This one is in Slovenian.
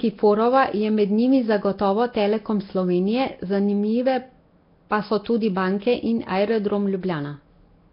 Nikiforova je med njimi zagotovo Telekom Slovenije, zanimive pa so tudi banke in Aerodrom Ljubljana.